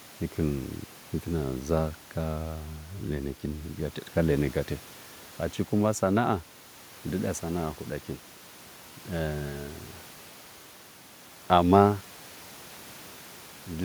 hɨkin hɨkina za ka lənəkin a lənə gatə achikuma sana'a ndɨ da sana'a hudakin amma dɨ